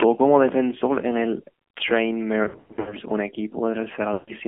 como defensor en el Tranmere Rovers, un equipo de tercera división.